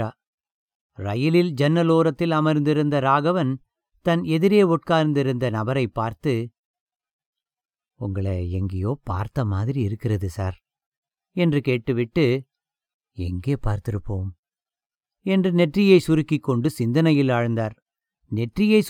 ரயிலில் ஜன்னலோரத்தில் அமர்ந்திருந்த ராகவன் தன் எதிரே உட்கார்ந்திருந்த நபரை பார்த்து உங்களை எங்கேயோ பார்த்த மாதிரி இருக்கிறது சார் என்று கேட்டுவிட்டு எங்கே பார்த்திருப்போம் என்று நெற்றியை சுருக்கிக் கொண்டு சிந்தனையில் ஆழ்ந்தார் நெற்றியை